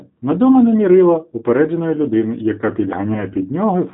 - надумане мірило упередженої людини, яка підганяє під нього